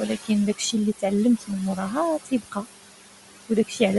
ولكن داكشي اللي تعلمت من موراها تيبقى وداكشي